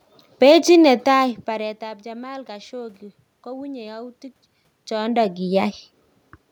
Pechit netai; baret ab Jamal Khashoggi kowunye youtik chondo kiyaak